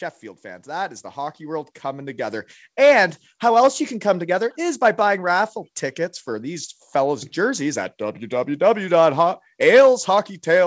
Sheffield fans, that is the hockey world coming together. And how else you can come together is by buying raffle tickets for these fellows' jerseys at www.aleshockeytales.com